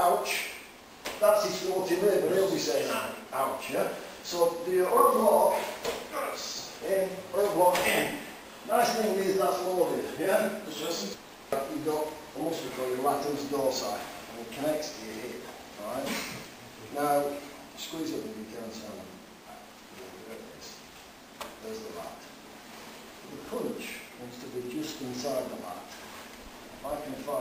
ouch. That's his floating rib, and he'll be saying, ouch, yeah? So the herb block, yes, in, herb block in. Nice thing is that's loaded, yeah? So you've got the muscle called your latissimus dorsi, and it connects to your hip, alright? Now, squeeze up if you can, Sam. There's the lat. The punch needs to be just inside the lat if I can find